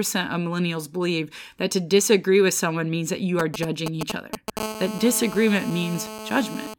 of millennials believe that to disagree with someone means that you are judging each other, that disagreement means judgment.